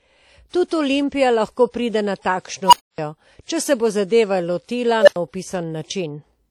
Tudi Olimpija lahko pride na takšno vejo, če se bo zadeve lotila na opisan način.